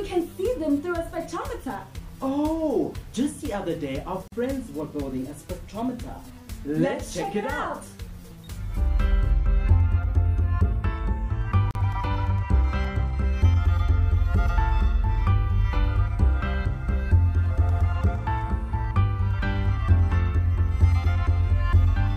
can see them through a spectrometer. Oh, just the other day, our friends were building a spectrometer. Let's, Let's check, check, it out. out.